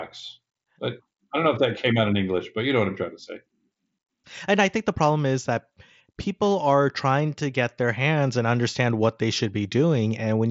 facts. But I don't know if that came out in English, but you know what I'm trying to say. And I think the problem is that people are trying to get their hands and understand what they should be doing. And when